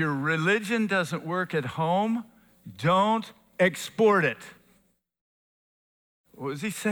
your religion doesn't work at home, don't export it. What was he